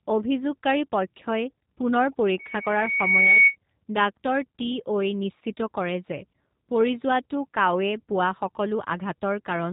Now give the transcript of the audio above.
অভিযোগকাৰী পক্ষই পুনৰ পৰীক্ষা কৰাৰ সময়ত ডাঃ টিঅ'ই নিশ্চিত কৰে যে পৰি যোৱাটো কাওৱে পোৱা সকলো আঘাতৰ কাৰণ